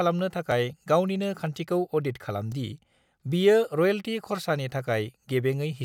खालामनो थाखाय गावनिनो खान्थिखौ अडिट खालाम दि बेयो रयेल्टी खर्सानि थाखाय गेबेङै